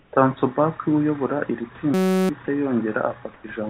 Tansoback uyobora iri tsinda yahise yongera afata ijambo